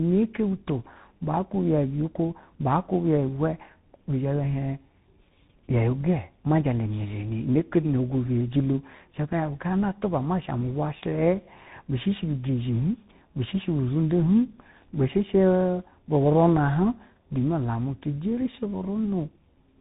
una ke batukuba yeu biyikwo ba kube yeu biyikwo bizha ba hien yeu ga majala ma zheni un, ina ike bu yojilo ganana ma sha bo ba mushi bu zunde hin, bi shishi buruna hin dumi ɛlamutu jerishi buruna